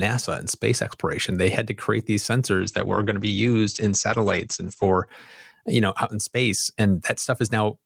NASA and space exploration. They had to create these sensors that were going to be used in satellites and for you know, out in space. And that stuff is now